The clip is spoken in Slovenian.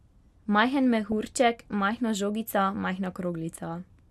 Majhen mehurček, majhna žogica, majhna kroglica.